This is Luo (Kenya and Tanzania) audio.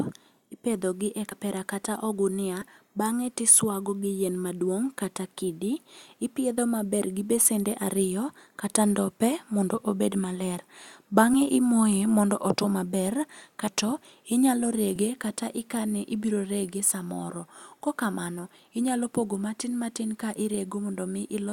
ipedhogi e kapera kata ogunia, bang'e tisuago gi yien maduong' kata kidi. Ipiedho maber gi besende ariyo, kata ndope mondo obed maler. Bang'e imoye mondo otuo maber, kaeto inyalo rege kata ikane ibiro rege samoro. Kok kamano, inyalo pogo matin matin ka irego mondo mi